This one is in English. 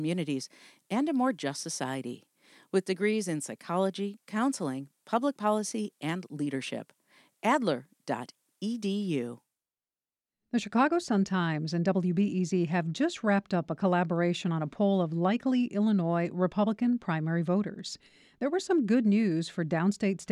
communities, and a more just society. With degrees in psychology, counseling, public policy, and leadership. Adler.edu. The Chicago Sun-Times and WBEZ have just wrapped up a collaboration on a poll of likely Illinois Republican primary voters. There was some good news for downstate